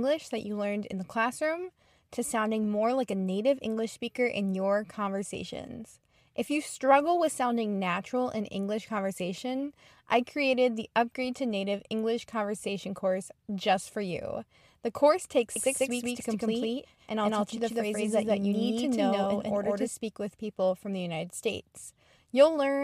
English that you learned in the classroom to sounding more like a native English speaker in your conversations. If you struggle with sounding natural in English conversation, I created the Upgrade to Native English Conversation course just for you. The course takes six weeks to complete, and I'll teach you the phrases that you need to know in order to speak with people from the United States. You'll learn